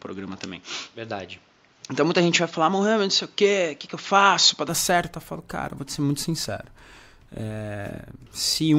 programa também. Verdade. Então muita gente vai falar, Mohamed, não sei o quê, o que, que eu faço para dar certo? Eu falo, cara, vou te ser muito sincero. É, se